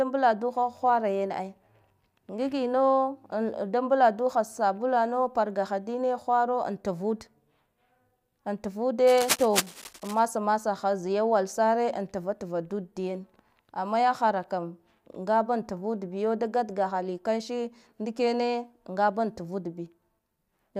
mbla duha hwara yan ai ngig ina da mbladuha sabulana pargaha dine hwaro an tuvud an tuvude to, masa masaha zai wal sare an tvatva ud da yan amma yahana kam ngaba tuvud biyo da gatgaha li kamshiye ndike ne nga tuvud